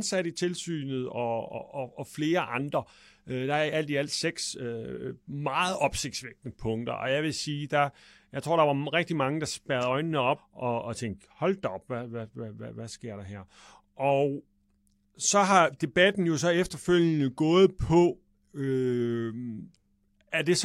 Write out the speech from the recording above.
ansat i tilsynet og, og, og, og flere andre. Øh, der er alt i alt seks øh, meget opsigtsvækkende punkter, og jeg vil sige, der, jeg tror, der var rigtig mange, der spærrede øjnene op og, og tænkte, hold da op, hvad, hvad, hvad, hvad, hvad sker der her? Og så har debatten jo så efterfølgende gået på, øh, er det